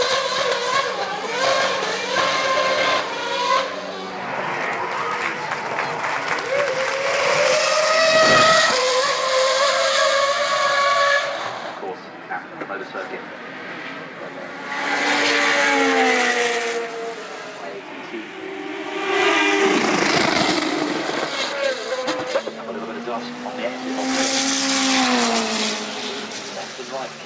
motorcycle. circuit. a little bit of dust on the exit. Left and right